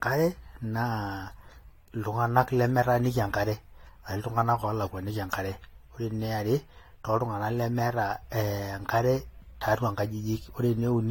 enkare naa iltung'anak lemetaaniki enkare aa iltung'anak oolakuanii enkare. Ore eniare tooltung'anak lemeeta ee enkare tiatua inkajijik. Ore ene uni